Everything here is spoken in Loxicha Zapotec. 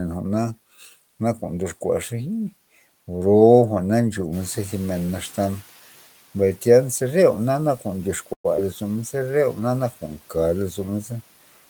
men jwa'na nak jwa'n ndyoxkua xey oo bro jwa'na ncho thi men naxtan mbay tya re jwa'na nak jwa'n ndyoxkua lozo men jwa'na nka lozomen za